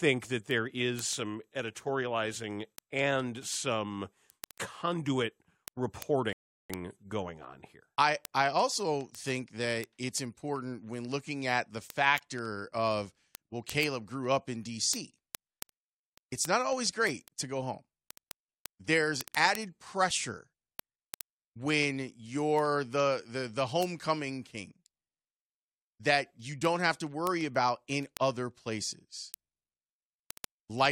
think that there is some editorializing and some conduit reporting going on here. I, I also think that it's important when looking at the factor of, well, Caleb grew up in DC. It's not always great to go home. There's added pressure when you're the the, the homecoming king that you don't have to worry about in other places like